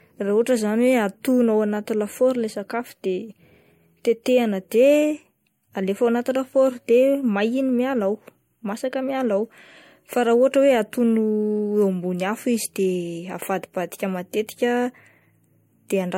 raha ohatra izany hoe atono ao anaty lafaoro ilay sakafo de tetehina de alefa ao anaty lafaoro de may iny miala ao, masaka miala ao, fa raha ohatra hoe atono eo ambony afo izy de avadibadika matetika de